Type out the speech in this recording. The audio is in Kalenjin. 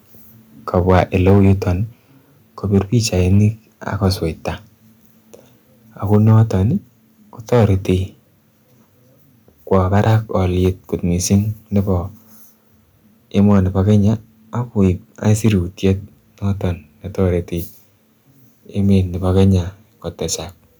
kobwa ole uu yuton kopir pichainik akosweita ako noton kotoreti kwo barak oliet kot mising' nebo emoni bo Kenya akoek isurutiet noton netoretin emet nebo Kenya kotesak